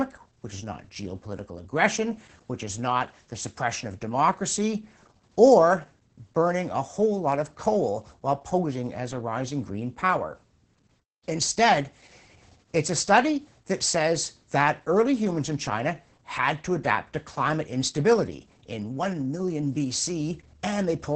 which is not geopolitical aggression, which is not the suppression of democracy, or burning a whole lot of coal while posing as a rising green power. Instead, it's a study that says that early humans in China had to adapt to climate instability. In 1 million BC, and they pulled